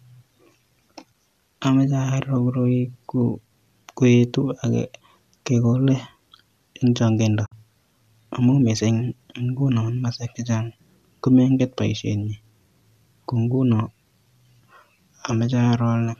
Amoche aroo koroi koyetu ak kegole en chong'indo amun en inguni komoswek chechang komeng'en boishenyin, ko ng'unon amoche aroo olee